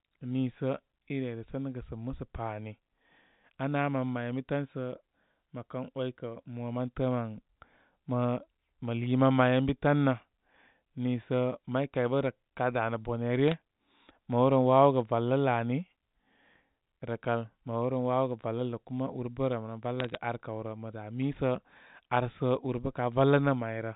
niisə i re resagə sə musə pa ani. A na' man may ən bi tan sə, mə kə 'way kə', mo mən tə'ə' mə mə lii man may ən bi tan nə. Niisə may kay bə' ka' danə bone ryə, mə rewren wawogə valələ' ani. Rakal mə rew ren wawagə valili. kuma urbə remren valəgə ar kawrə. illə da misə ar sə ur bə ka valəm ayrə.